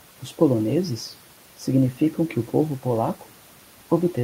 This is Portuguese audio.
Os poloneses? significam que o povo polaco? obteve